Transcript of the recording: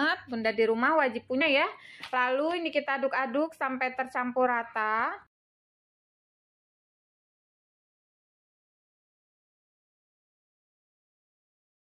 bunda di rumah wajib punya ya. Lalu ini kita aduk-aduk sampai tercampur rata.